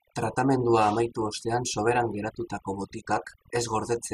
Tratamendua amaitu ostean soberan geratutako botikak ez gordetzea